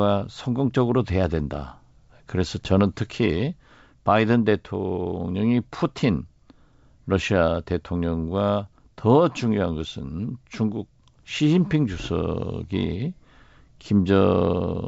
성공적으로 돼야 된다. 그래서 저는 특히 바이든 대통령이 푸틴 러시아 대통령과 더 중요한 것은 중국 시진핑 주석이